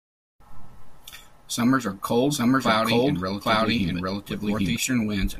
Summers are cold, cloudy and relatively humid, with northeastern winds